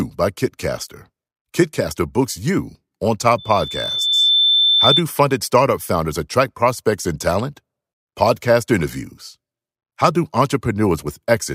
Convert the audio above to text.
by Kitcaster. Kitcaster books you on top podcasts. How do funded startup founders attract prospects and talent? Podcast interviews. How do entrepreneurs with exits